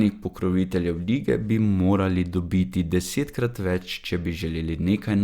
pokroviteljev lige bi morali dobiti desetkrat več, če bi želeli nekaj